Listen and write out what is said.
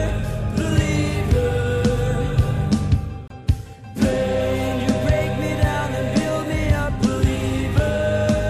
believer. Ben, you break me down and build me a believer,